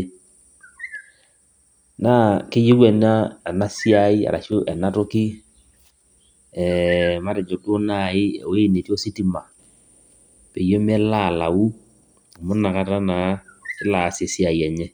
Naa keyieu enasiai arashu enatoki matejo duo nai ewoi natii ositima, peyie melo alau, amu nakata naa elo aas esiai enye.